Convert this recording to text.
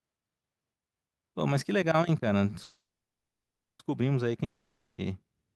Pô, mas que legal, hein, cara? Descobrimos aí que gente,